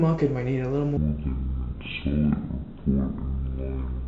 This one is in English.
market might need A little more than A solid report in line